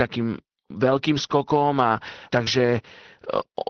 takým veľkým skokom a takže e,